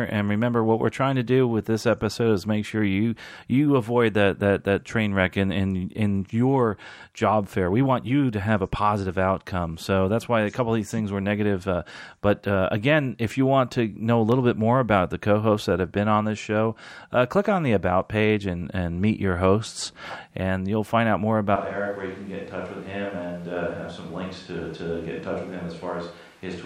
and remember what we're trying to do with this episode is make sure you you avoid that that that train wreck in in, in your job fair. We want you to have a positive outcome, so that's why a couple of these things were negative. Uh, but uh, again, if you want to know a little bit more about the co-hosts that have been on this show, uh, click on the about page and and meet your hosts, and you'll find out more about Eric, where you can get in touch with him and uh, have some links to to get in touch with him as far as his Twitter